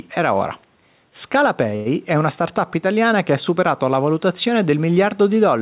era ora. Scalapay è una startup italiana che ha superato la valutazione del miliardo di dollari,